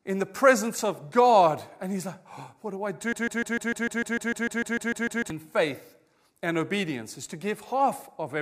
in the presence of God. And he's like, oh, What do I do? in faith and obedience is to give half of